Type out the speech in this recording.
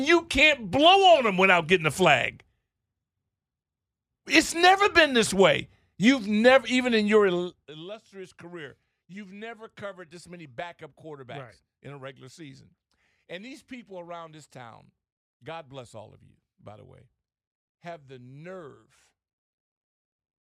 you can't blow on them without getting a flag. It's never been this way. You've never, even in your illustrious career, you've never covered this many backup quarterbacks right. in a regular season. And these people around this town, God bless all of you, by the way, have the nerve